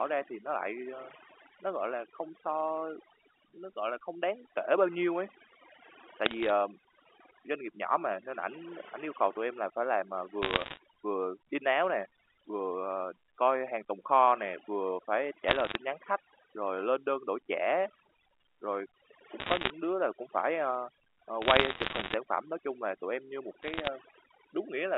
ra thì nó lại ờ, nó gọi là không so nó gọi là không đáng kể bao nhiêu ấy tại vì ờ, doanh nghiệp nhỏ mà nên ảnh ảnh yêu cầu tụi em là phải làm à, vừa vừa in áo nè vừa ờ, coi hàng tồn kho nè vừa phải trả lời tin nhắn khách rồi lên đơn đổi trả rồi cũng có những đứa là cũng phải ờ, ờ, quay chụp hình sản phẩm nói chung là tụi em như một cái ờ, đúng nghĩa là